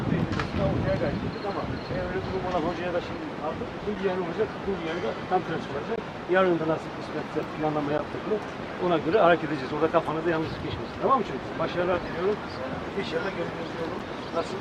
değil. Ortaya kaydettik ama hocaya da şimdi aldık. Bu yeni hoca bu yeni de tam tıraş olacak. Yarın da nasıl kısmetse planlama yaptık mı ona göre hareket edeceğiz. Orada kafanızda yalnız geçmesin. Tamam mı çocuklar? Başarılar diliyorum. İnşallah görüşürüz diyorum. Nasıl